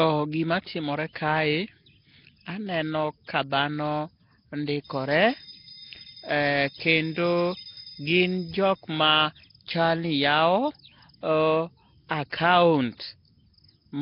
Oh gima timore kae, aneno ka dhano ndikore. Eh kendo gin jokma chalni yawo akaont